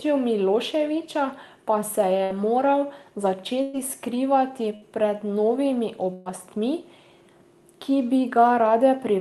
Miloševića pa se je moral začeti skrivati pred novimi oblastmi, ki bi ga rade